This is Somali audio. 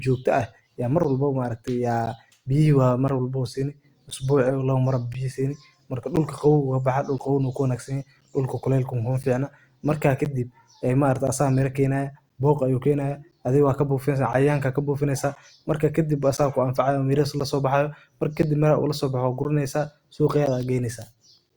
joogto ah ya mar walbo maartayaa, biyuhu mar walbo siini isbuuciga lagama rab biyee siin marka dhulka howgaga baxa dhulka u nuukoon agsihii dhulka kale kun hoon fiacno. Markaa kadib ay maaritaasa mirkeen ah booq ay u keenaay adigoo ka buufineysa cayaanka ka buufineysa. Markaa ka dib asalkaan faaco miiri la so baxa. Marka kadib mara la so baxo gurineysa suuqyada aggeynaysa.